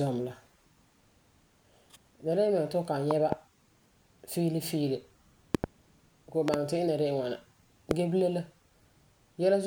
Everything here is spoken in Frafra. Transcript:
la. La de yelemɛŋɛrɛ ti fu kan nyɛ ba fiili filli kɔ'ɔm baŋɛ ti ba ŋwana gee bilam la, yɛla zo'e